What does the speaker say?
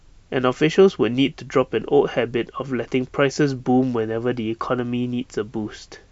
and officials would need to drop an old habit of letting prices boom whenever the economy needs A boost